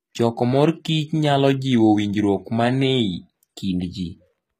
Choko mor kich nyalo jiwo winjruok manie kind ji.